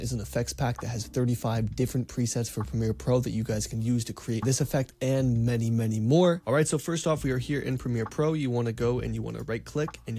is an effects pack that has 35 different presets for Premiere Pro that you guys can use to create this effect and many, many more. All right, so first off, we are here in Premiere Pro. You want to go and you want to right click and